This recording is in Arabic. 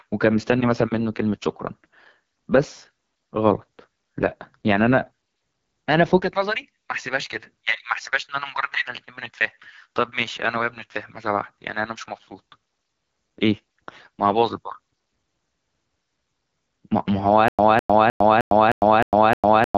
وكان مستني مثلا منه كلمه شكرا بس غلط لا يعني انا انا في وجهة نظري ما احسبهاش كده يعني ما احسبهاش ان انا مجرد ان احنا الاتنين بنتفاهم طب ماشي انا وهي بنتفاهم ماذا بعد يعني انا مش مبسوط ايه ما هو باظت برضه ما ما هو انا